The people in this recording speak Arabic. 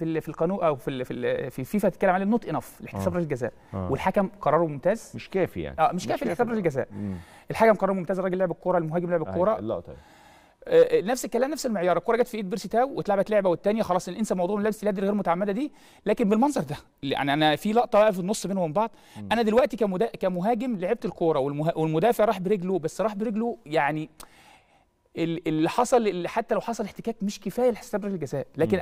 في في القانون او في في في فيفا بتتكلم عليه نوت انف الاحتساب آه. رجل الجزاء آه. والحكم قراره ممتاز مش كافي يعني اه مش, مش كافي الاحتساب رجل الجزاء الحكم قراره ممتاز الراجل لعب الكوره المهاجم لعب آه، الكوره اللقطه طيب. آه،, آه نفس الكلام نفس المعيار الكوره جت في ايد بيرسي تاو واتلعبت لعبه والثانيه خلاص انسى موضوع اللبس اليد الغير متعمده دي لكن بالمنظر ده يعني انا في لقطه واقفه في النص بينهم بعض انا دلوقتي كمهاجم لعبت الكوره والمدافع راح برجله بس راح برجله يعني اللي حصل اللي حتى لو حصل احتكاك مش كفايه لحساب ركله الجزاء لكن م.